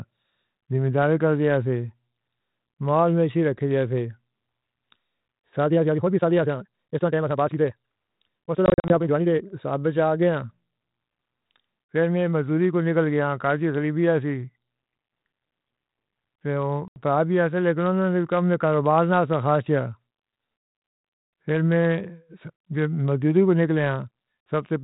ذمہ داری کر لئی سی۔ مہینے وچ رکھ لئی سی۔ شادیاں خود وی کر لئی سی۔ ایسے طرح ٹائم پاس کیتا۔ اسدے علاوہ جدوں میں اپنی جوانی دے سال بچا گیا، پھر میں مزدوری کوں نکل گیا۔ گھر دی غربت ایسی سی تے وی ایسا لیکن کم کم۔ کاروبار نہ کھا لیا۔ پھر میں مزدوری کوں نکلا۔ سب توں